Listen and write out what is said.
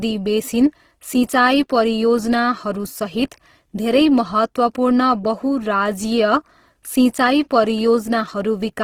नदी बेसिन सिँचाइ परियोजनाहरूसहित धेरै महत्त्वपूर्ण बहु राज्यीय सिँचाइ परियोजनाहरू